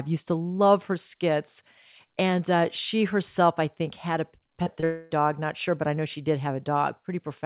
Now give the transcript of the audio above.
used to love her skits. And uh, she herself, I think, had a pet therapy dog. Not sure, but I know she did have a dog. Pretty profound.